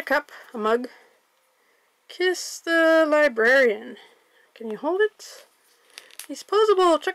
a cup, a mug. Kiss the librarian. Can you hold it? He's posable, check